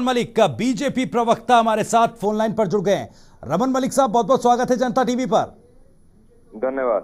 मलिक का बीजेपी प्रवक्ता हमारे साथ फोन लाइन पर जुड़ गए रमन मलिक साहब बहुत बहुत स्वागत है जनता टीवी पर धन्यवाद